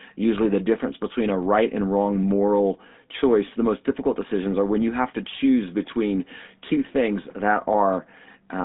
usually the difference between a right and wrong moral choice. The most difficult decisions are when you have to choose between two things that are